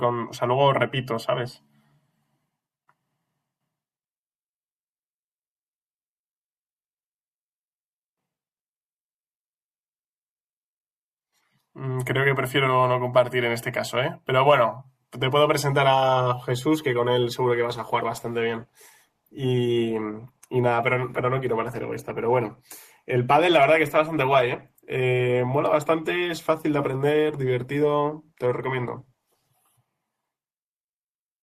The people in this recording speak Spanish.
con... O sea, luego repito, ¿sabes? Mm, Creo que prefiero no compartir en este caso, ¿eh? Pero bueno, te puedo presentar a Jesús, que con él seguro que vas a jugar bastante bien. Y, y nada, pero, pero no quiero parecer egoísta, pero bueno. El pádel la verdad que está bastante guay, ¿eh? Eh, mola bastante, es fácil de aprender, divertido, te lo recomiendo.